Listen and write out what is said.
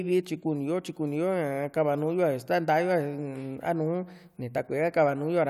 vii tyikuni yo tyikuni yo ña kava nuu´yo ista nta´a yo a nùù ni taku´e ka kava nuyo´a